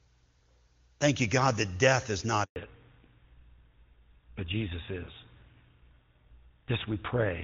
Thank you, God, that death is not it, but Jesus is. This we pray